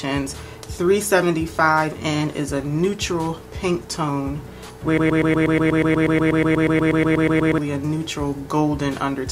375N is a neutral pink tone actually a neutral golden undertone